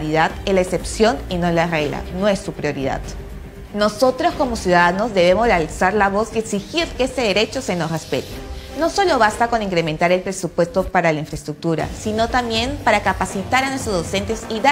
calidad es la excepción y no la regla, no es su prioridad. Nosotros como ciudadanos debemos alzar la voz y exigir que ese derecho se nos respete. No solo basta con incrementar el presupuesto para la infraestructura, sino también para capacitar a nuestros docentes y